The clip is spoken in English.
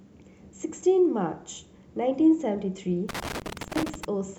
sixteen March nineteen seventy three six O